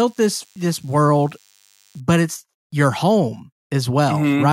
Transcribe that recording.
built this this world, but it's your home as well, mm-hmm.